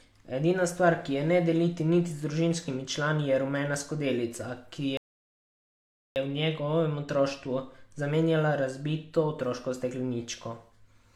Edina stvar, ki je ne deli niti z družinskimi člani, je rumena skodelica, ki je v njegovem otroštvu zamenjala razbito otroško stekleničko.